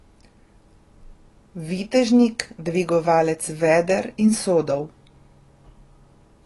Vitežnik, dvigovalec veder in sodov.